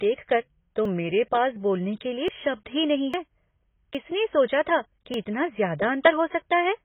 देख कर तो मेरे पास बोलने के लिए शब्द ही नहीं है। किसने सोचा था कि इतना ज़्यादा अंतर हो सकता है?